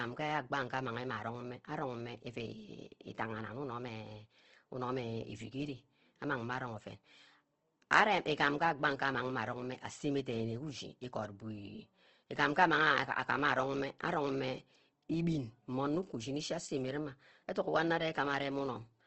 igam ngaha amang imeh arong mmeh arong mmeh ifu damaha nne unum eh euigere amang mmeh arong oven arear igbang nge amang mmeh arong oven arong mmeh aseme dene gu-ushi igod buye igam ngee amang agama arong mme arong mmeh ibin mmeh onor uku shin ushie aseme rumah edunk wor anor-igama areme unum.